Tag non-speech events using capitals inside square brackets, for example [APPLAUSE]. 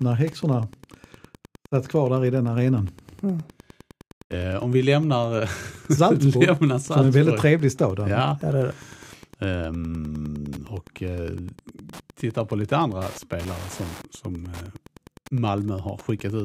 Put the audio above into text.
när häxorna satt kvar där i den arenan. Mm. Eh, om vi lämnar eh, [LAUGHS] Salzburg, lämnar Salzburg. som är en väldigt trevlig stad. Ja. ja det det. Um, och uh, tittar på lite andra spelare som, som uh, Malmö har skickat